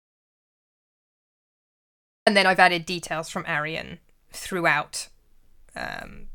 And then I've added details from Arrian throughout um,